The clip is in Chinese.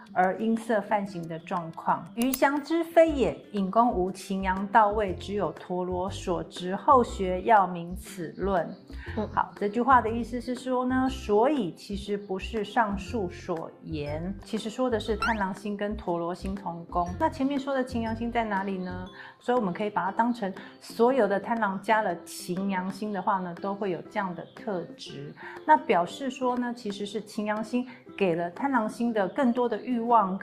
而因色犯行的状况。余祥之非也，隐宫无擎羊到位，只有陀螺所值，后学要明此论。嗯，好，这句话的意思是说呢，所以其实不是。上述所言，其实说的是贪狼星跟陀罗星同宫。那前面说的擎羊星在哪里呢？所以我们可以把它当成所有的贪狼加了擎羊星的话呢，都会有这样的特质。那表示说呢，其实是擎羊星给了贪狼星的更多的欲望、